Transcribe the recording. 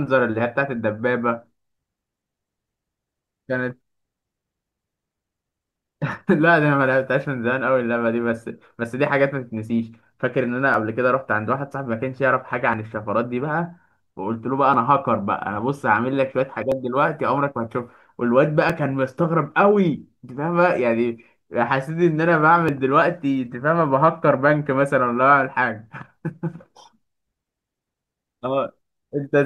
بنزر اللي هي بتاعت الدبابه كانت لا ده انا ما لعبتهاش من زمان قوي اللعبه دي بس بس دي حاجات ما تتنسيش فاكر ان انا قبل كده رحت عند واحد صاحبي ما كانش يعرف حاجه عن الشفرات دي بقى وقلت له بقى انا هاكر بقى انا بص هعمل لك شويه حاجات دلوقتي عمرك ما هتشوف والواد بقى كان مستغرب قوي انت فاهم بقى يعني حسيت ان انا بعمل دلوقتي انت فاهم بهكر بنك مثلا ولا بعمل حاجه اه انت